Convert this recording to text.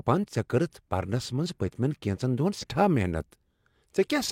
دپان ژےٚ کٔرتھ پرنس منٛز پٔتۍمین کینژن دۄہن سیٹھاہ محنت۔ ژےٚ کیاہ